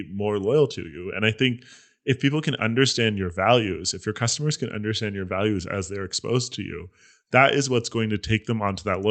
more loyal to you. And I think if people can understand your values, if your customers can understand your values as they're exposed to you, that is what's going to take them onto that